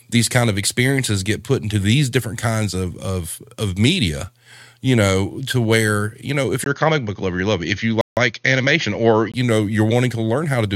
these kind of experiences get put into these different kinds of, of, of media, you know, to where, you know, if you're a comic book lover, you love it. If you like animation or, you know, you're wanting to learn how to do